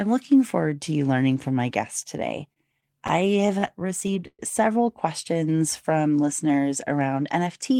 I'm looking forward to you learning from my guest today. I have received several questions from listeners around NFTs